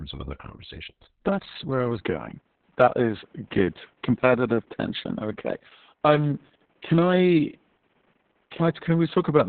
of other conversations. That's where I was going. That is good. Competitive tension. Okay. Um, can I can I can we talk about